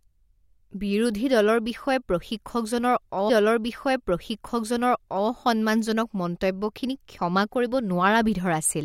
বিৰোধী দলৰ বিষয়ে প্ৰশিক্ষকজনৰ অসন্মানজনক মন্তব্যখিনি ক্ষমা কৰিব নোৱাৰা বিধৰ আছিল